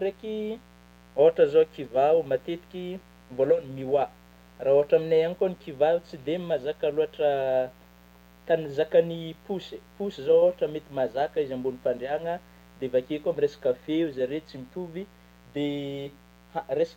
ndraiky, ôhatry zao kiva oh matetiky vôalohagny mioah, raha ôhatry ny amignay any koa kiva tsy dia mazaka lôatra tany zakan'ny posy. Posy zao ôhatry mety mazaka izy ambôny fandriagna, dia avy akeo kôa zareo amin'ny resaka feo zareo tsy mitôvy de ha, resaka